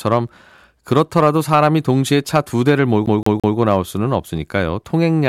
것처럼 그렇더라도 사람이 동시에 차 두 대를 몰고 나올 수는 없으니까요. 통행량은